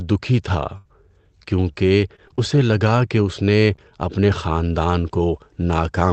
دکھی تھا کیونکہ اسے لگا کہ اس نے اپنے خاندان کو ناکام